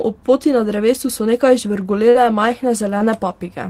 ob poti na drevesu so nekaj žvrgolele majhne zelene papige.